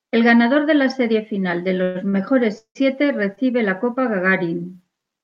El ganador de la serie final de los mejores siete recibe la Copa Gagarin.